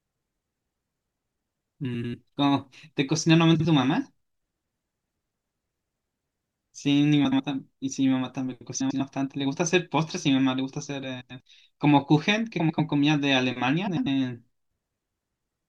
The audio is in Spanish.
Mm, ¿cómo? ¿Te cocina normalmente tu mamá? Sí, mi mamá tam- y sí, mi mamá también cocina bastante. Le gusta hacer postres, y mi mamá le gusta hacer eh, como Kuchen, que es como comida de Alemania. eh,